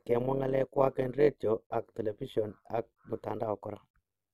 kemwa ngalekwak en retio ag telepision ag mtandao kora.